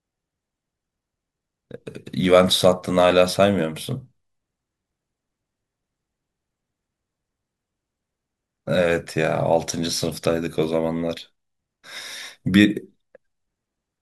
Juventus hattını hala saymıyor musun? Evet ya 6. sınıftaydık o zamanlar. Bir